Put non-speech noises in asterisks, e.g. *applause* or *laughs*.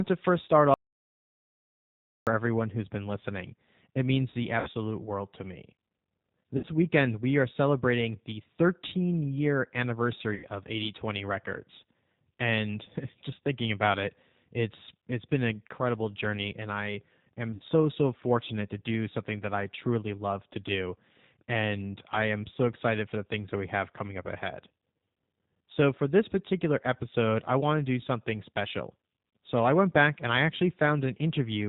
to first start everyone who's been listening. It means the absolute world to me. This weekend, we are celebrating the 13 year anniversary of 8020 Records. And *laughs* just thinking about it, it's it's been an incredible journey and I am so so fortunate to do something that I truly love to do and I am so excited for the things that we have coming up ahead. So for this particular episode, I want to do something special. So I went back and I actually found an interview